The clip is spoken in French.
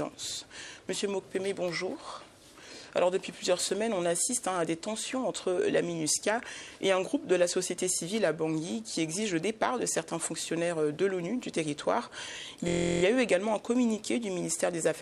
présidence. Monsieur Mokpeme, bonjour. Alors depuis plusieurs semaines, on assiste hein, à des tensions entre la MINUSCA et un groupe de la société civile à Bangui qui exige le départ de certains fonctionnaires euh, de l'ONU du territoire. Il y a eu également un communiqué du ministère des Affaires